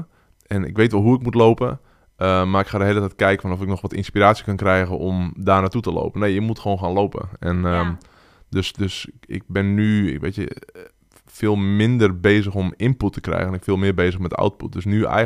En ik weet wel hoe ik moet lopen. Eh, maar ik ga de hele tijd kijken van of ik nog wat inspiratie kan krijgen om daar naartoe te lopen. Nee, je moet gewoon gaan lopen. En ehm, dus, dus ik ben nu, weet je, veel minder bezig om input te krijgen. En ik veel meer bezig met output. Dus nu